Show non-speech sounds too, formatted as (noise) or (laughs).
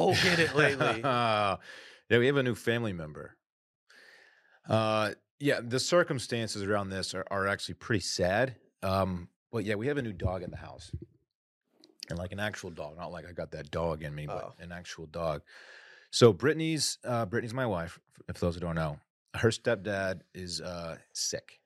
in it lately. (laughs) yeah, we have a new family member. Uh, yeah, the circumstances around this are, are actually pretty sad. Um, but yeah, we have a new dog in the house, and like an actual dog, not like I got that dog in me, but oh. an actual dog. So Brittany's uh, Brittany's my wife. If those who don't know, her stepdad is uh, sick,